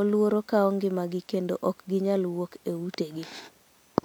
luoro kawo ngimagi kendo ok ginyal wuok e utegi.